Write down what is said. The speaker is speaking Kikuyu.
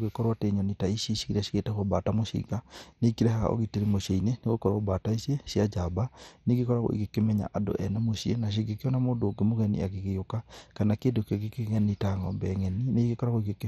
gũgĩkorwo atĩ Nyoni ta ici ĩria cigĩtagwo mbata mũcinga nĩ ĩkĩrehaga ũgitĩri mũciĩ-inĩ nĩgũkorwo mbata ici cia njamba nĩigĩkoragwo ĩgĩkĩmenya andũ ene mũciĩ na cingĩkĩona mũndũ ũngĩ mũgeni agĩgĩũka kana kĩndũ kĩngĩ kĩgeni ta ng'ombe ng'eni nĩigĩkoragwo ĩgĩkĩhũra